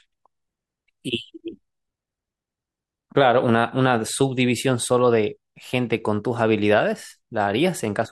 Y claro, una, una subdivisión solo de gente con tus habilidades, ¿la harías en caso